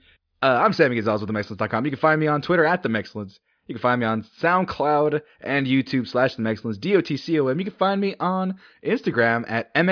Uh, I'm Sammy Gonzalez with themexcellence.com. You can find me on Twitter at themexcellence. You can find me on SoundCloud and YouTube slash the Mexlins, D-O-T-C-O-M. You can find me on Instagram at